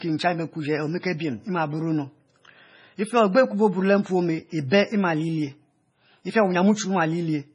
chan ome ke biem ema burro nu ogbe akubo obuno le mpuome ibe malie lie ije wuyiam wuchu wu ma lilie